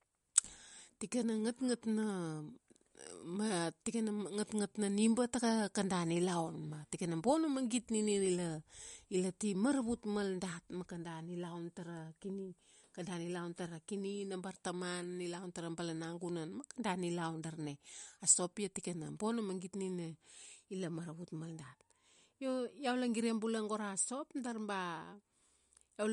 tikana ngatngat na, ma, tikana ngatngat na niba ta kada nilaun. Ma tikana bona magit ni la, i la ti maravut mal dat ma kada nilaun tara kini, kada nilaun tara kini na bartaman, nilaun tara balanagunan ma kada nilaun darna. A sop ia tikana bona magit nina ila maravut mal dat. Io iau la gire bula go ra sop, dar ba, iau